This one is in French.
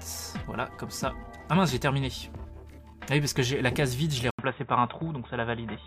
Voilà, comme ça. Ah mince, j'ai terminé. Ah oui, parce que j'ai la case vide, je l'ai remplacée par un trou, donc ça l'a validé.